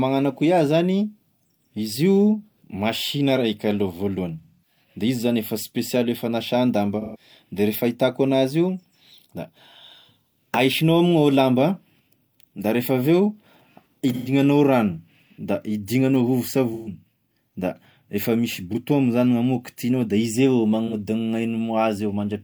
Magnano akoa iaho zany, izy io masina araiky aloha voalohany, de izy zany efa spesialy hoe fagnasan-damba, de re fahitako anazy io, da ahisignao amign'ao e lamba da rehefa aveo hidignanao rano, da hidignanao vovosavony da efa misy bouton moa zany gn'amignao ao io kitihignao da izy avao magnodign'ny gn'aigny ho azy ao